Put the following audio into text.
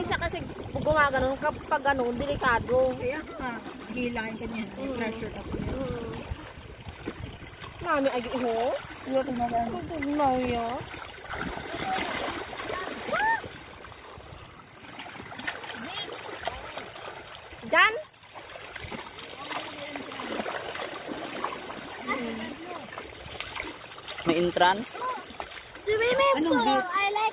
siya kasi gumagano, kapag ano, delikado. Kaya nga, hilahin ka niyan. May mm. pressure kasi niya. Mm. Mami, ay iho. Iho ko na lang. Tutod na iyo. Dan? May entrance? may po. I like